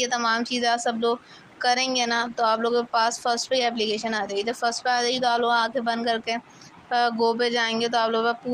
ये तमाम चीज़ें आप सब लोग करेंगे ना तो आप लोगों के पास फर्स्ट पे एप्लीकेशन आ जाएगी जब फर्स्ट पे आ जाएगी तो आप लोग आके बंद करके गो पे जाएंगे तो आप लोगों का